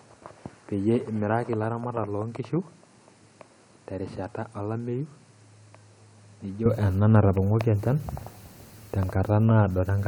peyie imiraki ilaramatak loo nkishu, terishata olameyu. nijo ena natapong'ori enchan .te nkata naado te